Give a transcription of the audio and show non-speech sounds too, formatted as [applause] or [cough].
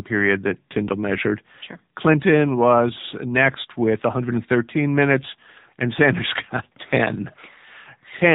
period that Tyndall measured. Sure. Clinton was next with 113 minutes, and Sanders [laughs] got 10.